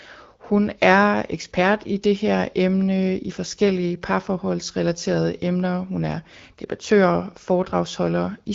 Hun er ekspert i det her emne, i forskellige parforholdsrelaterede emner. Hun er debattør, foredragsholder,